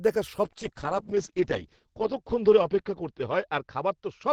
দেখা সবচেয়ে খারাপ মেস এটাই। কতক্ষণ ধরে অপেক্ষা করতে হয় আর খাবার তো